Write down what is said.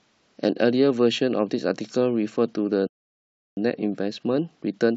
an earlier version of this article referred to the net investment return